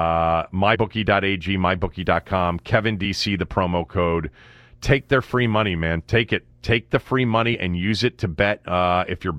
Uh, mybookie.ag, mybookie.com, Kevin DC, the promo code take their free money, man. Take it. Take the free money and use it to bet uh, if you're